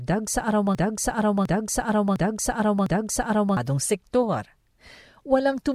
dagdag sa arawang pribadong sektor. Walang